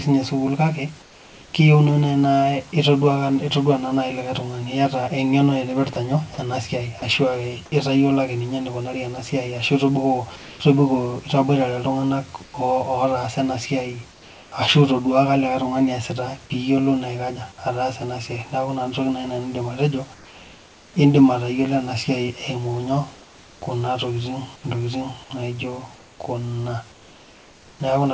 sininye sukuul kake kiyieu naaji naa etodua likae tung'ani eyata eng'eno naipirta ena siai ashu etayiolo ake ninye enikunari ena siai ashu etaboitare iltung'ana otasaa ena siai ashu etodua likae tung'ani esita piyiolou naa atasa ena siai new ena toki naaji nanu aidim atejo edim atayiolo ena siai eyimu ntokitin naijio Kuna neeku ena